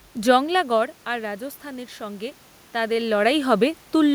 জংলাগড়আর রাজস্থানের সঙ্গে তাদের লড়াই হবে